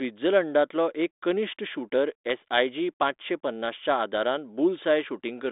स्वित्झर्लंडांतलो एक कनिश्ट shooter SIG पांचशे पन्नासच्या आदारान बुल्सआय शूटिंग करता.